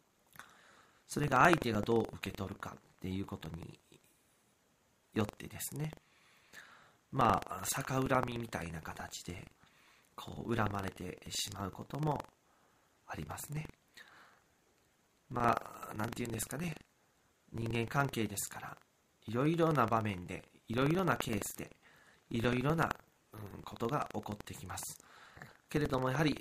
それが相手がどう受け取るかっていうことによってですねまあ逆恨みみたいな形でこう恨まれてしまうこともありますね。まあ何て言うんですかね人間関係ですからいろいろな場面でいろいろなケースでいろいろな、うん、ことが起こってきます。けれどもやは